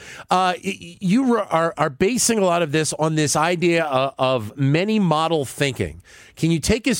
Uh, you are, are, basing a lot of this on this idea of, uh, of many model thinking. Can you take us